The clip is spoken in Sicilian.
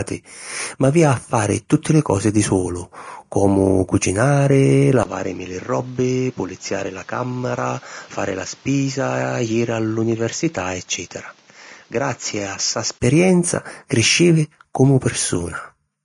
m'avìa a fari tutti li cosi di sulu, comu cucinari, lavàrimi li robbi, puliziari la càmmara, fari la spisa, jiri a l’università eccètera. Grazi a ssa esperienza criscivi comu pirsuna.